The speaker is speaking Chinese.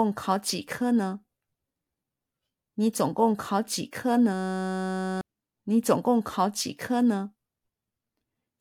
共考几科呢？你总共考几科呢？你总共考几科呢？